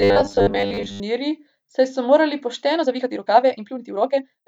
dela so imeli inženirji, saj so morali pošteno zavihati rokave in pljuniti v roke,